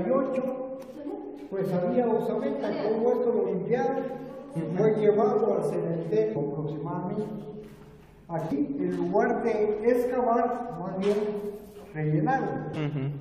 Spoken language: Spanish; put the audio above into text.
pues había osamenta, todo esto lo limpiaron fue llevado al cementerio aproximadamente. Aquí, en lugar de excavar, más bien rellenar.